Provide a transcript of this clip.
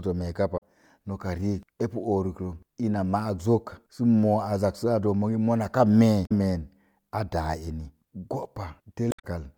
meeka pa, noka riik, epu oorərə, ina ma'ak zok sə moo azuk saa doo monge, monaka mee, meen, a daa eni, go'pa. Dəlla esakkal